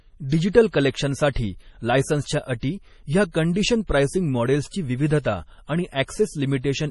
digital कलेक्शनसाठी लायसन्सच्या अटी ह्या कंडिशन प्राइसिंग मॉडेल्सची विविधता आणि ऍक्सेस लिमिटेशन